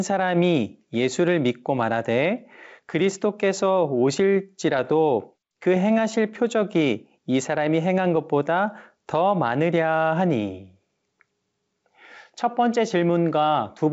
사람이 예수를 믿고 말하되 그리스도께서 오실지라도 그 행하실 표적이 이 사람이 행한 것보다 더 많으랴 하니. 첫 번째 질문과 두